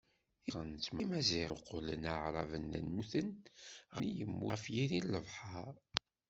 Imaziɣen ttmuqulen Aɛraben-nni yemmuten, ɣef yiri n lebḥeṛ.